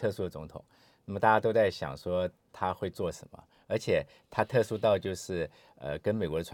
特殊的总统，那么大家都在想说他会做什么，而且他特殊到就是呃跟美国的传